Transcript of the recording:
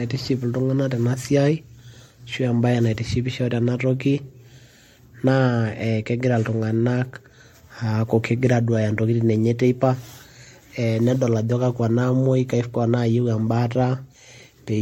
naitiship iltunganka tena siai ashu ebae naitishipisho tene toki, naa kegira iltunganak aaku kegira aduaya intokitin enye teipa, kegira aadol ajo kakua namuuoi, kakua naayieu ebaata.